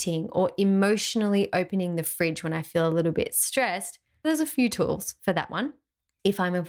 or emotionally opening the fridge when I feel a little bit stressed, there's a few tools for that one. If I'm